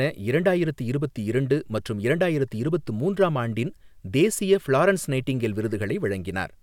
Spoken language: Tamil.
இரண்டாயிரத்து இருபத்து இரண்டு மற்றும் இரண்டாயிரத்து இருபத்து மூன்றாம் ஆண்டின் தேசிய ஃபிளாரன்ஸ் நைட்டிங்கேல் விருதுகளை வழங்கினார்